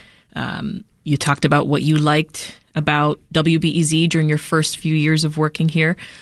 um, you talked about what you liked about WBEZ during your first few years of working here.